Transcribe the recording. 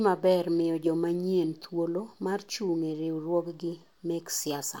ber miyo joma nyien thuolo mar jung e riwruoggi mek siasa.